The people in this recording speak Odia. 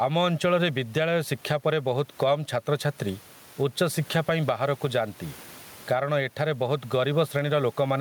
ଆମ ଅଞ୍ଚଳରେ ବିଦ୍ୟାଳୟ ଶିକ୍ଷା ପରେ ବହୁତ କମ୍ ଛାତ୍ରଛାତ୍ରୀ ଉଚ୍ଚଶିକ୍ଷା ପାଇଁ ବାହାରକୁ ଯାଆନ୍ତି କାରଣ ଏଠାରେ ବହୁତ ଗରିବ ଶ୍ରେଣୀର ଲୋକମାନେ